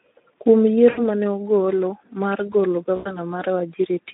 kuom yiero ma ne ogolo mar golo Gavana mar Wajir e